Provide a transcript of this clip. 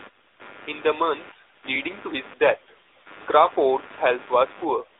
In the months leading to his death, Crawford's health was poor.